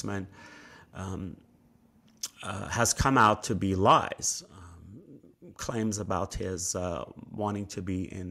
um, uh, has come out to be lies. Um, claims about his uh, wanting to be in